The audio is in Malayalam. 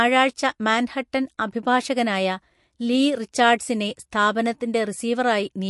വ്യാഴാഴ്ച മാൻഹട്ടൻ അഭിഭാഷകനായ ലീ റിച്ചാർഡ്സിനെ സ്ഥാപനത്തിന്റെ റിസീവറായി